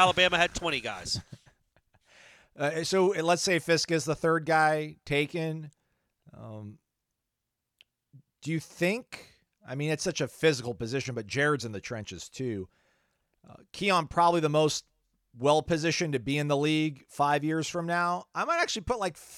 Alabama had 20 guys. uh, so let's say Fiske is the third guy taken. Um, do you think? I mean, it's such a physical position, but Jared's in the trenches too. Uh, Keon probably the most well positioned to be in the league five years from now. I might actually put like